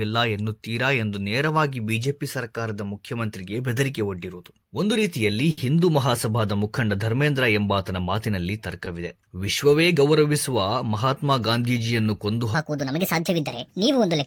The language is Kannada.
ಎನ್ನುತ್ತೀರಾ ಎಂದು ನೇರವಾಗಿ ಬಿಜೆಪಿ ಸರ್ಕಾರದ ಮುಖ್ಯಮಂತ್ರಿಗೆ ಬೆದರಿಕೆ ಒಡ್ಡಿರುವುದು ಒಂದು ರೀತಿಯಲ್ಲಿ ಹಿಂದೂ ಮಹಾಸಭಾದ ಮುಖಂಡ ಧರ್ಮೇಂದ್ರ ಎಂಬಾತನ ಮಾತಿನಲ್ಲಿ ತರ್ಕವಿದೆ ವಿಶ್ವವೇ ಗೌರವಿಸುವ ಮಹಾತ್ಮ ಗಾಂಧೀಜಿಯನ್ನು ಕೊಂದು ಹಾಕುವುದು ನಮಗೆ ಸಾಧ್ಯವಿದ್ದರೆ ನೀವು ಒಂದು